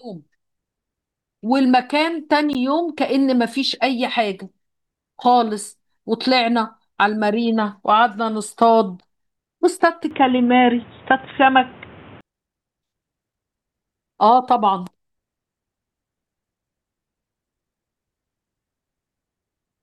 يوم والمكان تاني يوم كأن مفيش أي حاجة خالص وطلعنا على المارينا وقعدنا نصطاد واصطادت كاليماري اصطادت سمك اه طبعا